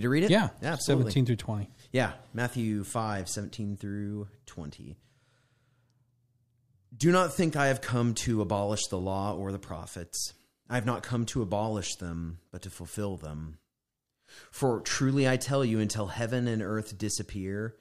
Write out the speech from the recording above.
to read it? Yeah. yeah absolutely. 17 through 20. Yeah. Matthew 5, 17 through 20. Do not think I have come to abolish the law or the prophets. I have not come to abolish them, but to fulfill them. For truly I tell you, until heaven and earth disappear,